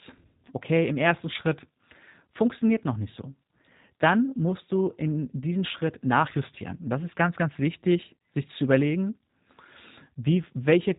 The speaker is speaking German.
okay, im ersten Schritt funktioniert noch nicht so, dann musst du in diesen Schritt nachjustieren. Und Das ist ganz, ganz wichtig, sich zu überlegen, wie, welche